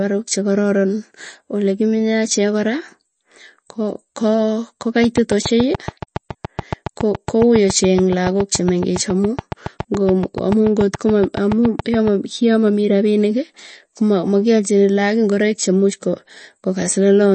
chekaroron. Olekimenye achek kora ko koo kaitit ochei ko koui ochei eng lagook chemengech amuu, ngo amu ngotko mami yamamii rapiniki koma makialchini laak ingoik chemuuch koo kokas